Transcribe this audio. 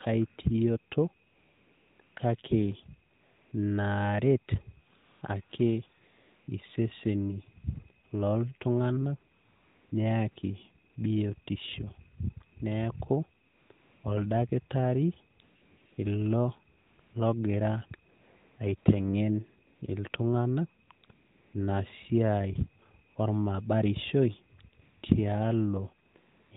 tioto kake inaret ake isesen lolotunganak .Niaku oldakitari ilo ogira aitengen iltunganak ina siai ormabatishoi tialo